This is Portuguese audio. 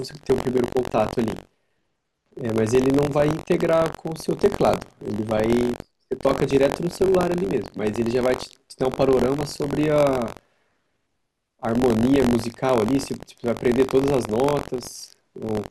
você ter um primeiro contato ali. É, mas ele não vai integrar com o seu teclado. Ele vai, você toca direto no celular ali mesmo, mas ele já vai te, te dar um panorama sobre a, harmonia musical ali, se se você vai aprender todas as notas, ou,